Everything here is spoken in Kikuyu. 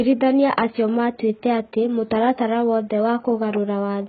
Acirithania acio maatuĩte atĩ, mũtaratara wothe wa kũgarũra Watho,